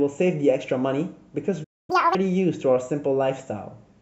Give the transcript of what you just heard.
will save the extra money because we are already used to our simple lifestyle